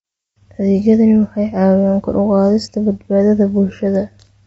Adeegyadani waxay caawiyaan kor u qaadista badbaadada bulshada.